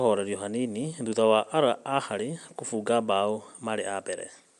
kũhorerio hanini thutha wa Al Ahyl kũbunga mbaũ marĩ a mbere